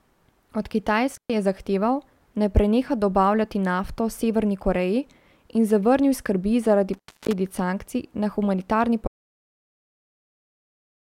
Od Kitajske je zahteval, naj preneha dobavljati nafto Severni Koreji, in zavrnil skrbi zaradi posledic sankcij na humanitarni